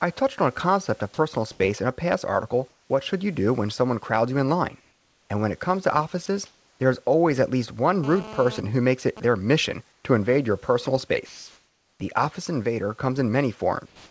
I touched on a concept of personal space in a past article, What Should You Do When Someone Crowds You in Line? And when it comes to offices, there's always at least one rude person who makes it their mission to invade your personal space. The office invader comes in many forms